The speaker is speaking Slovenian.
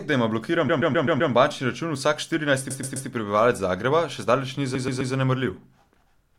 da ima blokiran bančni račun vsak štirinajsti prebivalec Zagreba, še zdaleč ni zanemarljiv.